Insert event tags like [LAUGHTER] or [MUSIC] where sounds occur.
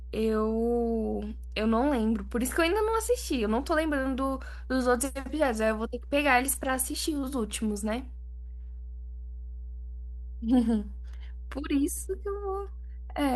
eu, eu não lembro. Por isso que eu ainda não assisti. Eu não tô lembrando do- dos outros episódios. Aí eu vou ter que pegar eles pra assistir os últimos, né? [LAUGHS] Por isso que eu vou. É,